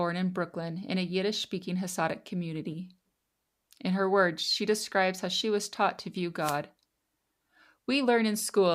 born in Brooklyn in a Yiddish speaking Hasidic community. In her words, she describes how she was taught to view God. We learn in school